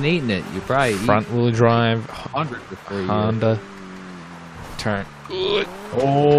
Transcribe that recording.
eating it. You probably front wheel drive Honda turn. Oh,